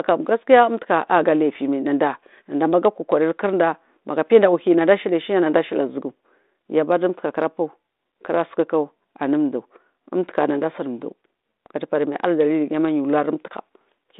kam gaskiya umtuka anyi aga laifimai nada ma aga kokari anu kurda magu apiya da uhuwi ashina anda ashili azugu, yabari du umtuka akura pu kura sukuku anu mdu umtuka nada asuni asuni mdu gadubari me a dalili giyama yu wariri umtuka giya